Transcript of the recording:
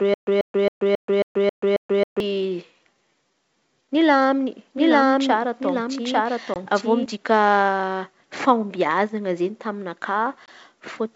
milaminy. Milaminy tsara taôny ty avy eo midika fahombiaza izen̈y taminakà fôtony